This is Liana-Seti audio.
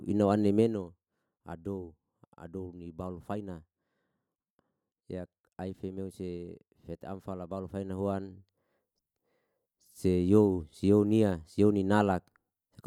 ina anu meno adow, adow ni balfaina yak aife meuse fet am fala baul faina huan se you nia, se you ni nalak